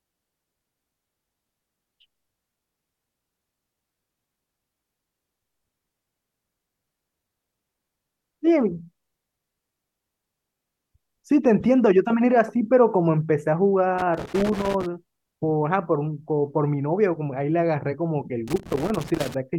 Sí, Sí, te entiendo. Yo también era así, pero como empecé a jugar uno por, ajá, por, un- co- por mi novia, como, ahí le agarré como que el gusto. Bueno, sí, la verdad es que